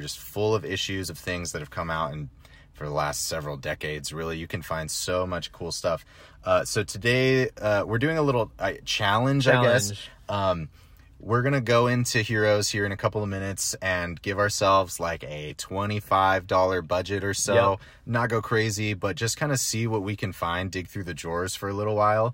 just full of issues of things that have come out and for the last several decades really you can find so much cool stuff uh, so today uh, we're doing a little uh, challenge, challenge, i guess um, we're gonna go into heroes here in a couple of minutes and give ourselves like a $25 budget or so yep. not go crazy but just kind of see what we can find dig through the drawers for a little while